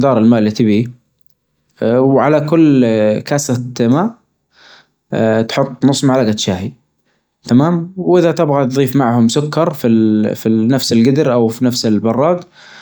الماء اللى تبغيه، أ وعلى كل أ كاسة ماء أ تحط نص معلجة شاي تمام؟ وإذا تبغى تظيف معهم سكر في ال-في النفس الجدر أو في نفس البراد